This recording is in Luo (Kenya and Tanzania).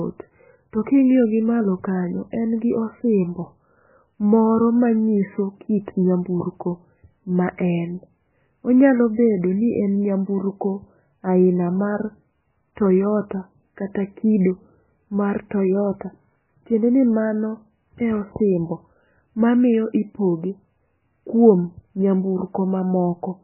to king'iyogi malokanyo engi osimbo moro manyiso kit nyamburko ma en. Onyalo bedo ni en nyamburko aina mar toyota kata kido mar toyota. Tiendeni mano e osimbo mamiyo ipoge kuom nyamburko mamoko